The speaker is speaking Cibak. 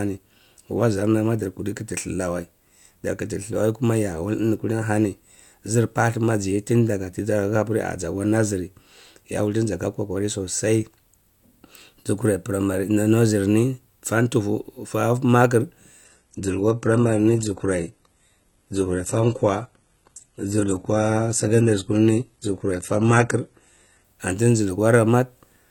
nani wazarna ma dar kiti hiwawai dar kin hlawai kuma ya wol eni ahani zir palde majiyeh tin daga titara hah zakwa nursery ya wul tini zaka kokari sosai zi kurai pri mar-ah nursery ni fa tufu fa makhir ji lukwa primary ni ti kurai, ji kurai fa kwa ji lukwa secondary school ni ji kurai fa makhir anti eni ji lukwa ramat